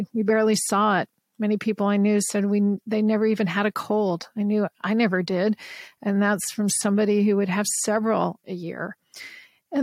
We barely saw it. Many people I knew said we they never even had a cold. I knew I never did, and that's from somebody who would have several a year. And